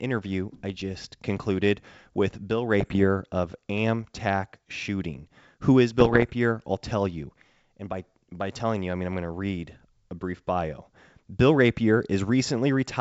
interview I just concluded with Bill Rapier of AmTac Shooting. Who is Bill Rapier? I'll tell you. And by, by telling you, I mean I'm going to read a brief bio. Bill Rapier is recently